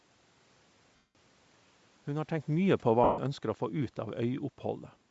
Hun har tenkt mye på hva hun ønsker å få ut av øyoppholdet.